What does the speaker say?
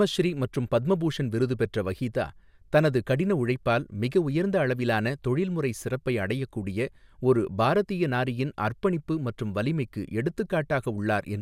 பத்மஸ்ரீ மற்றும் பத்ம பூஷண் விருது பெற்ற வஹீதா, தனது கடின உழைப்பால் மிக உயர்ந்த அளவிலான தொழில்முறை சிறப்பை அடையக்கூடிய ஒரு பாரதிய நாரியின் அர்ப்பணிப்பு மற்றும் வலிமைக்கு எடுத்துக்காட்டாக உள்ளார்